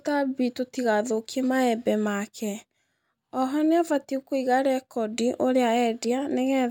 tũtambi tũtigathũkie maembe make, oho nĩabatiĩ kũiga rekondi ũrĩa endia nĩgetha